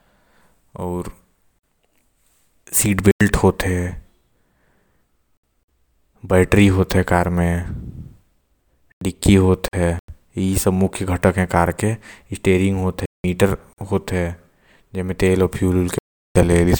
आऊ seat belt बहुत अहम भूमिका निभाते ऐसे की ओकर बिना गाड़ी चलना भी नि चाही महत्व होएल